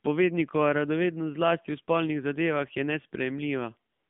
Spovednikova radovednost, zlasti v spolnih zadevah, je nesprejemljiva.